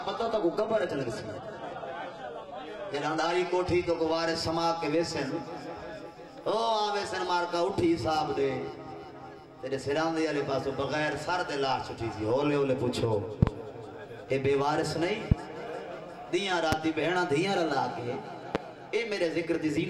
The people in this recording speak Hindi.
पता तो को कबर च लगसी जनादारी कोठी तो को वारे समा के वेसन ओ आवे सन मारका उठी दे तेरे सिरांदे वाले बगैर सर दे लाश उठी सी होले होले पूछो बेवारिस नहीं दियां राती बहना दियां मेरे जिक्र गई